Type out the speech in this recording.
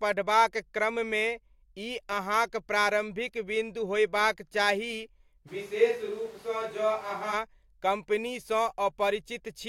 पढ़बाक क्रममे ई अहाँक प्रारम्भिक बिन्दु होयबाक चाही, विशेष रूपसँ जँ अहाँ कम्पनीसँ अपरिचित